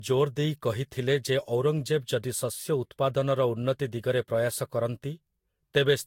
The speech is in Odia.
ଜୋର୍‌ ଦେଇ କହିଥିଲେ ଯେ ଔରଙ୍ଗଜେବ୍ ଯଦି ଶସ୍ୟ ଉତ୍ପାଦନର ଉନ୍ନତି ଦିଗରେ ପ୍ରୟାସ କରନ୍ତି, ତେବେ